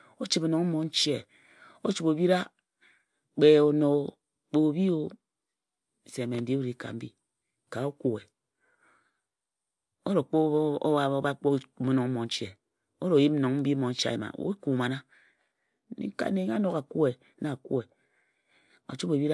o chibhe no mmon che. o chibhe nong mmonche. o chibhe o bhira kpe ono. kpe obhi-o se mme n di o ri ka mbi ka o kue-o ro kpo bha o bha kume nong mmonche. o ro yim nong mmonche a yima we o kue mana ka nne nnyo a nok a k e na a kue. o chibhe o bhira